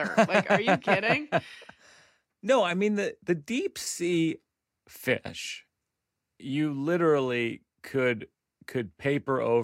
Like, are you kidding? No, I mean the the deep sea fish. You literally could could paper over